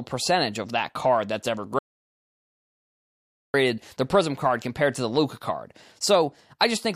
percentage of that card that's ever graded graded the Prism card compared to the Luka card. So I just think